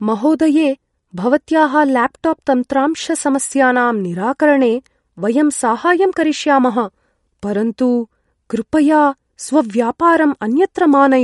महोदये, भवत्याः ल्याप्टाप् तन्त्रांशसमस्यानां निराकरणे वयं साहाय्यं करिष्यामः, परन्तु कृपया स्वव्यापारम् अन्यत्र मा